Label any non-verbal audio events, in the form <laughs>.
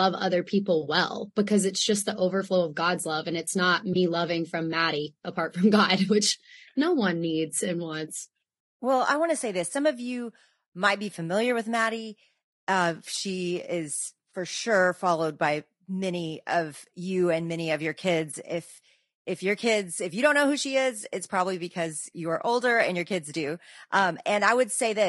love other people well because it's just the overflow of god's love and it's not me loving from madi apart from <laughs> god which no one needs and wants. Well, I want to say this. Some of you might be familiar with Madi. Uh, she is for sure followed by many of you and many of your kids. If if your kids, if you don't know who she is, it's probably because you are older and your kids do. Um, and I would say